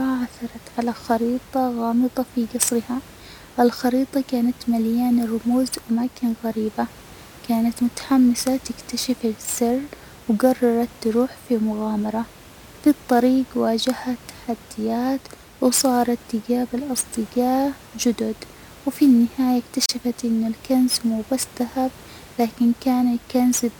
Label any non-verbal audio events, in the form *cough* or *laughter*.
عثرت على خريطة غامضة في جصرها، الخريطة كانت مليانة رموز *unintelligible* غريبة، كانت متحمسة تكتشف السر و جررت تروح في مغامرة ، في الطريج واجهت تحديات و صارت تجابل أصدجاء جدد، و في النهاية إكتشفت إن الكنز مو بس ذهب لكن كان الكنز